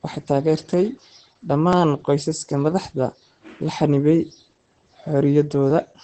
waxay taageertay dhammaan qoysaska madaxda la xanibay xorriyadooda.